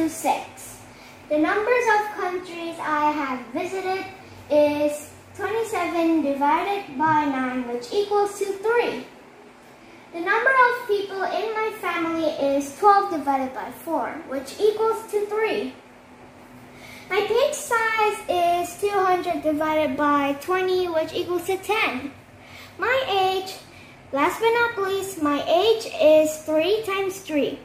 6. The numbers of countries I have visited is 27 divided by 9, which equals to 3. The number of people in my family is 12 divided by 4, which equals to 3. My page size 200 divided by 20, which equals to 10. My age, last but not least, my age is 3 times 3,